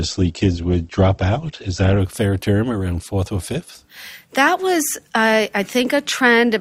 kids would drop out. Is that a fair term around fourth or fifth? That was, uh, I think, a trend. It